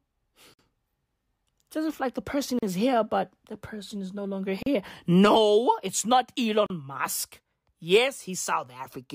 It doesn't feel like the person is here, but the person is no longer here. No, it's not Elon Musk. Yes, he's South African,